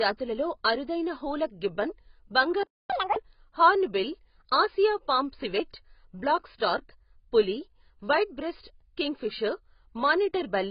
జాతులలో అరుదైన hoolock gibbon, బంగారు langur, hornbill, Asia palm civet, black stork, పులి, white breast kingfisher, monitor బల్లి,